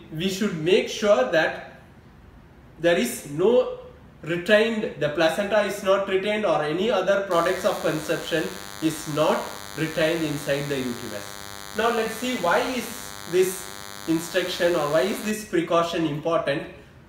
we should make sure that there is no retained, the placenta is not retained or any other products of conception is not retained inside the uterus. Now let's see why is this instruction or why is this precaution important?